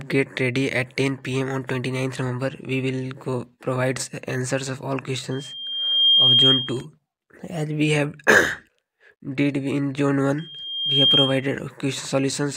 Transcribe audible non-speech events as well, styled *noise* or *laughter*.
get ready at 10 pm on 29th November. We will go provides answers of all questions of zone 2 as we have *coughs* did in zone 1 we have provided question solutions